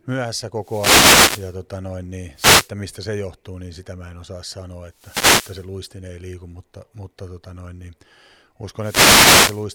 Myöhässä koko ajan ja, ja tota noin, niin se, että mistä se johtuu, niin sitä mä en osaa sanoa, että, että se luistin ei liiku, mutta, mutta tota noin, niin uskon, että kun saadaan se luistin